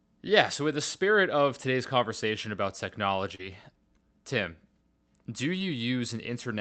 Yeah, so with the spirit of today's conversation about technology, Tim, do you use an international